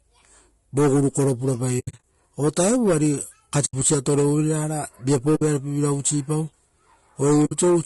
vo gurukoro pura paive o taem vutavu ari kasipusa tereuvere rara viapau vero pievira usipau, uvare viapau oiso